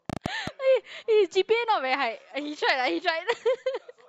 okay his g_p_a not very high he tried lah he tried